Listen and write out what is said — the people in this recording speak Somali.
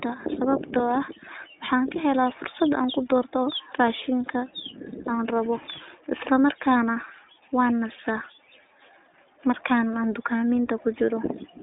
sababto ah waxaan helaa fursada, waxaa